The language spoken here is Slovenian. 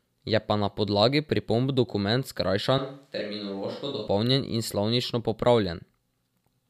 Je pa na podlagi pripomb dokument skrajšan, terminološko dopolnjen in slovnično popravljen.